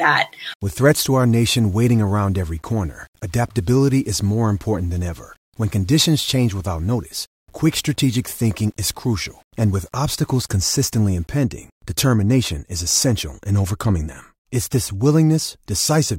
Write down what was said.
that. With threats to our nation waiting around every corner, adaptability is more important than ever. When conditions change without notice, quick strategic thinking is crucial. And with obstacles consistently impending, determination is essential in overcoming them. It's this willingness, decisiveness,